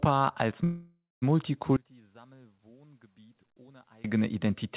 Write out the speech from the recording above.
als Multikulti-Sammelwohngebiet ohne eigene Identität.